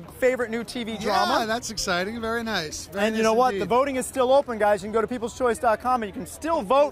favorite new TV drama. Yeah, that's exciting. Very nice. Very and nice you know indeed. what? The voting is still open, guys. You can go to peopleschoice.com and you can still vote